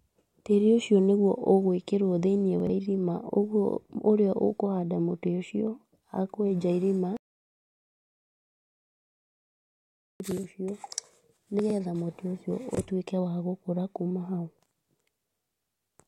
tĩri ũcio nĩguo ũgwĩkĩrwo thĩiniĩ wa irima, ũguo ũrĩa ũkũhanda mũtĩ ũcio akwenja irima nĩgetha mũtĩ ũcio ũtuĩke wa gũkũra kuma hau.